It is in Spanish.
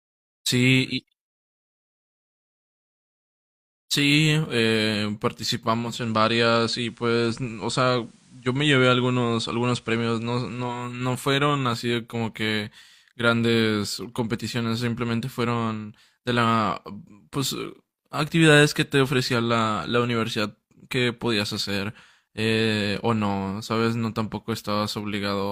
Sí, Sí, eh, participamos en varias y pues, n- o sea, yo me llevé algunos, algunos premios, no, no, no fueron así de como que grandes competiciones, simplemente fueron de la, pues, eh, actividades que te ofrecía la, la universidad que podías hacer eh, o no, ¿sabes? No tampoco estabas obligado